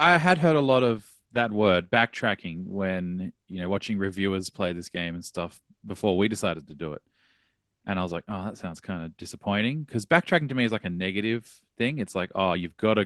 I had heard a lot of that word backtracking when you know watching reviewers play this game and stuff before we decided to do it. And I was like, oh, that sounds kind of disappointing because backtracking to me is like a negative thing. It's like, oh, you've got to